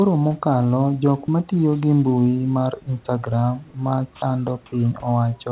mokalo jok matiyo gi mbui mar instagram machando piny owacho